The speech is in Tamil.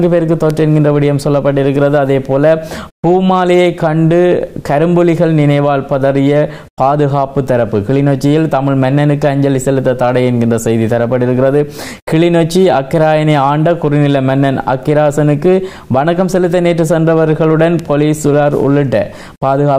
பேருக்கு தொற்று என்கின்ற விடயம் சொல்லப்பட்டிருக்கிறது அதே போல பூமாலையை கண்டு கரும்புலிகள் நினைவால் பதறிய பாதுகாப்பு தரப்பு கிளிநொச்சியில் தமிழ் மன்னனுக்கு அஞ்சலி செலுத்த தடை என்கின்ற செய்தி தரப்பட்டிருக்கிறது கிளிநொச்சி அக்கிராயனை ஆண்ட குறுநில மன்னன் அக்கிராசனுக்கு வணக்கம் செலுத்த நேற்று சென்றவர்களுடன் போலீஸ் சுழார் உள்ளிட்ட பாதுகாப்பு